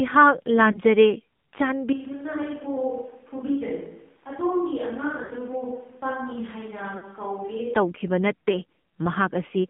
ꯑꯩꯍꯥꯛ ꯂꯥꯟꯖꯔꯦ, ꯆꯥꯟꯕꯤꯗꯨꯅ ꯑꯩꯕꯨ ꯐꯨꯕꯤꯒꯅꯨ꯫ ꯑꯗꯣꯝꯒꯤ ꯑꯉꯥꯡ ꯑꯗꯨꯕꯨ ꯄꯪꯢ ꯍꯥꯏꯅ ꯀꯧꯒꯦ ꯇꯧꯈꯤꯕ ꯅꯠꯇꯦ꯫ ꯃꯍꯥꯛ ꯑꯁꯤ